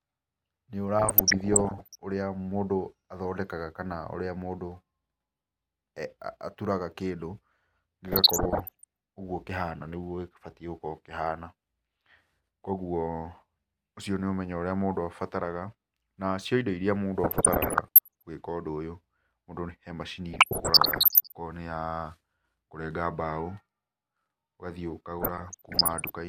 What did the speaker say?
nĩ ũrabundithio ũrĩa mũndũ athondekaga kana ũrĩa mũndũ aturaga kĩndũ gĩgakorwo ũguo kĩhana nĩguo gĩbatiĩ gũkorwo kĩhana. Kũguo ũcio nĩ ũmenyo ũrĩa mũndũ abataraga, nacio indo iria mũndũ abataraga gwĩka ũndũ ũyũ, kũrĩ macini ũgũraga okorwo nĩ ya kũrenga mbaũ ũgathiĩ ũkagũra kuma nduka-inĩ,